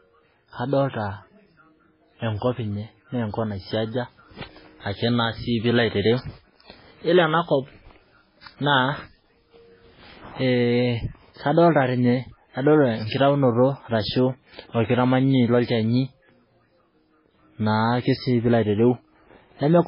enkop naa enkop naisiaja Ake naa sii. Ore ena kop nadolita orkitamanyunoto lolchani. Neme